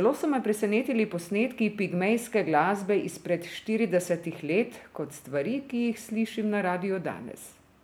Zelo so me presenetili posnetki pigmejske glasbe izpred štiridesetih let kot stvari, ki jih slišim na radiu danes.